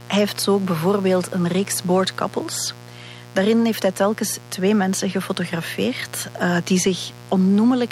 Hij heeft zo ook bijvoorbeeld een reeks boordkoppels. Daarin heeft hij telkens twee mensen gefotografeerd eh, die zich onnoemelijk